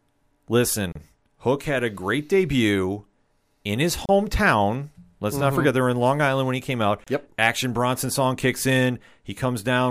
Listen, Hook had a great debut in his hometown Let's mm-hmm. not forget mm-hmm. they were in Long Island when he came out. Yep. Action Bronson song kicks in. He comes down